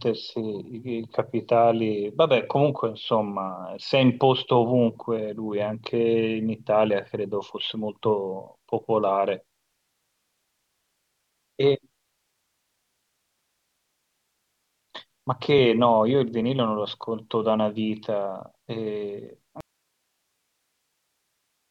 i, i capitali, vabbè, comunque insomma, si è imposto ovunque lui, anche in Italia credo fosse molto popolare. E- ma che no, io il vinile non lo ascolto da una vita, e anche-